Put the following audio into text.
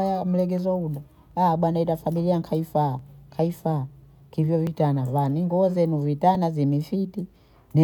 ya mlegezo huno bwana heda familia nkaifaa kaifa, kivyo vitana vaani nguo zenu vitana vinifiti neye